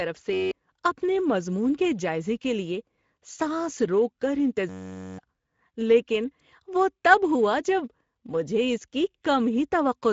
طرف سے اپنے مضمون کے جائزے کے لیے سانس روک کر انتظار لیکن وہ تب ہوا جب مجھے اس کی کم ہی توقع